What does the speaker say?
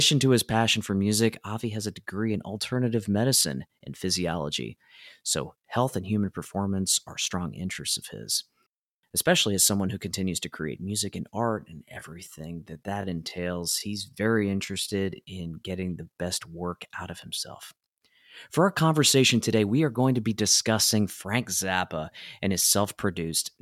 to his passion for music, Avi has a degree in alternative medicine and physiology, so health and human performance are strong interests of his especially as someone who continues to create music and art and everything that that entails. He's very interested in getting the best work out of himself. For our conversation today, we are going to be discussing Frank Zappa and his self produced